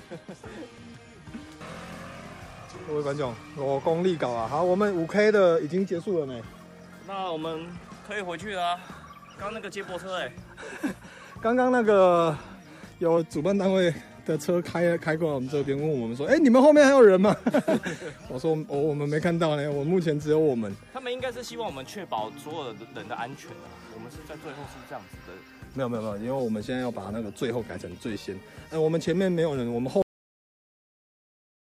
各位观众，我功力搞啊，好，我们五 K 的已经结束了呢，那我们可以回去了。刚那个接驳车，哎，刚刚那个有主办单位的车开开过来我们这边，问我们说，哎，你们后面还有人吗？我说我我们没看到呢，我目前只有我们。他们应该是希望我们确保所有的人的安全啊。我们是在最后是这样子的。没有没有没有，因为我们现在要把那个最后改成最先。哎，我们前面没有人，我们后